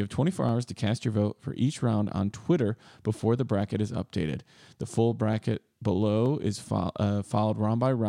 have 24 hours to cast your vote for each round on Twitter before the bracket is updated. The full bracket below is fo- uh, followed round by